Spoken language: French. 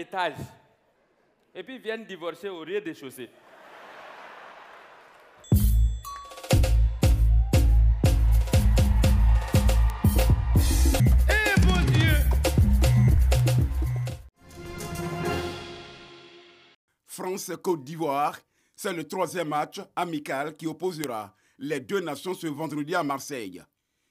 étage et puis viennent divorcer au rez-de-chaussée. côte d'Ivoire, c'est le troisième match amical qui opposera les deux nations ce vendredi à Marseille.